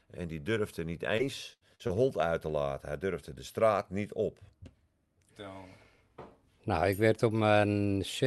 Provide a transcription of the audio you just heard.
En die durfde niet eens zijn hond uit te laten. Hij durfde de straat niet op. Nou, ik werd op mijn